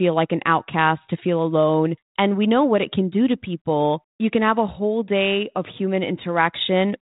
feel like an outcast, to feel alone, and we know what it can do to people you can have a whole day of human interaction